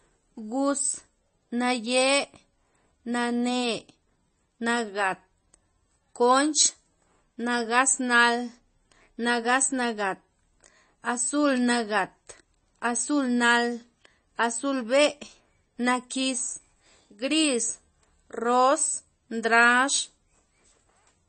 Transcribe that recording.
Gus naye' nane' nagat' konch nagaz nal nagaz nagat' azul nagat' azul nal azul be' nakiz gris ross ndrax